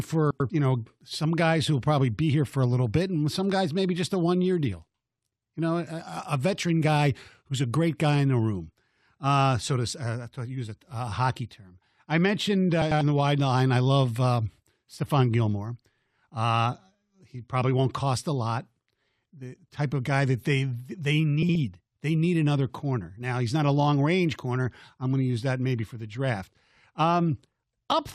for you know some guys who will probably be here for a little bit, and some guys maybe just a one year deal. You know, a, a, veteran guy who's a great guy in the room. Uh, so to, uh, to use a, a, hockey term, I mentioned uh, in the wide line. I love um, uh, Stephon Gilmore. he probably won't cost a lot. The type of guy that they they need they need another corner. Now, he's not a long range corner. I'm going to use that maybe for the draft. Um, up